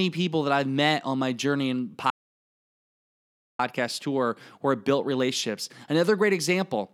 people that I've met on my journey in podcasting podcast tour where I built relationships. Another great example